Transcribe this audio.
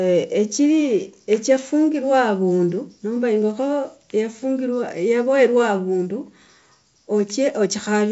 echiri, echafyungirwa avundu nomba ingokho yafungirwa. Yavoherwa avundu och ochikhavile